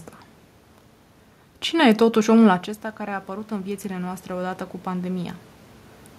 Cine e totuși omul acesta care a apărut în viețile noastre odată cu pandemia?